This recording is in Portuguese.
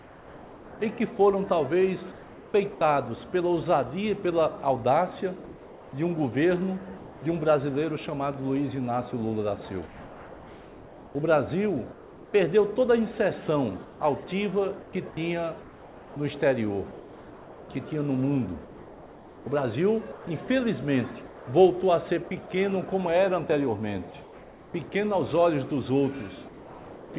e que foram talvez peitados pela ousadia e pela audácia de um governo de um brasileiro chamado Luiz Inácio Lula da Silva. O Brasil perdeu toda a inserção altiva que tinha no exterior, que tinha no mundo. O Brasil, infelizmente, voltou a ser pequeno como era anteriormente pequeno aos olhos dos outros,